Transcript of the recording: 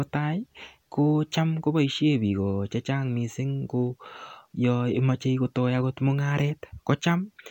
tai ko cham koboishe biko che chang mising yomochei kotoi akot mung'aret kocham